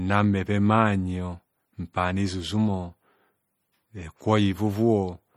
Nnanbheven bhanyio mpana izu zumo ekwoi hivuvuo